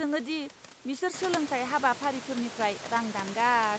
जोङो दि बिसोर सोलोंथाय हाबाफारिफोरनिफ्राय रां दानगासिनो।